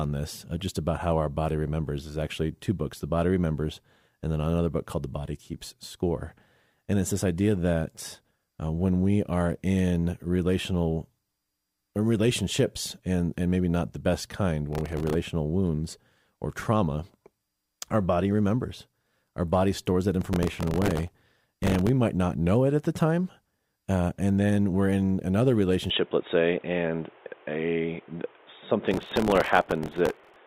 on this, uh, just about how our body remembers, is actually two books The Body Remembers, and then another book called The Body Keeps Score. And it's this idea that uh, when we are in relational uh, relationships and, and maybe not the best kind, when we have relational wounds or trauma, our body remembers. Our body stores that information away. And we might not know it at the time, uh, and then we're in another relationship, let's say, and a something similar happens that